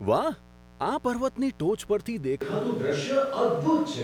વાહ! આ પર્વતની ટોચ પરથી દેખાતું દૃશ્ય અદ્ભુત છે!